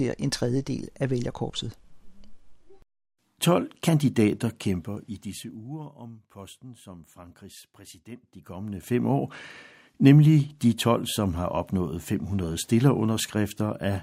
en tredjedel af vælgerkorpset. 12 kandidater kæmper i disse uger om posten som Frankrigs præsident de kommende fem år, nemlig de 12, som har opnået 500 stillerunderskrifter af